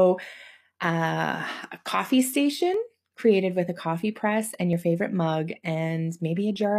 uh, a coffee station created with a coffee press and your favorite mug, and maybe a jar